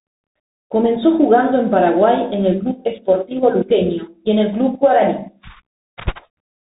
Comenzó jugando en Paraguay en el Club Sportivo Luqueño y en el Club Guaraní.